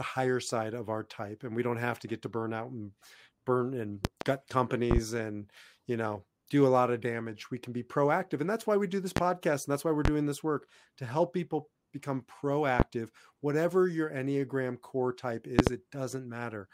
higher side of our type and we don't have to get to burn out and burn and gut companies and you know do a lot of damage we can be proactive and that's why we do this podcast and that's why we're doing this work to help people become proactive whatever your enneagram core type is it doesn't matter